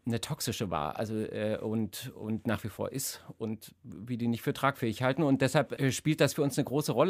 eine toxische war also, äh, und, und nach wie vor ist und wie die nicht für tragfähig halten. Und deshalb äh, spielt das für uns eine große Rolle,